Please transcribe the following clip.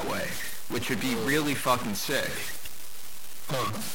way, which would be really fucking sick. huh.